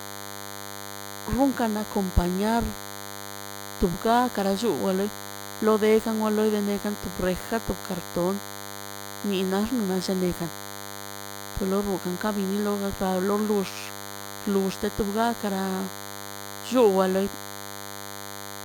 rrunkan nak acompañar tub ka kara lluu wale lo rejan o lo denegan rejan to cartón ni nax nashanejan tolo rrungan kabinilo gagarx lo lux lux tob ka kara lluuba la lei.